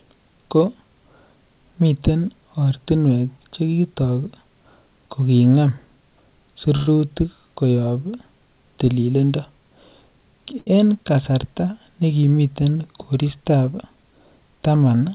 komiten ortinwek chekitok kokingem sirutik koyob tililindo, en kasarta nekimiten koristab taman